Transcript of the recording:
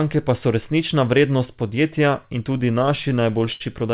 pa so resnična vrednost podjetja in tudi naši najboljši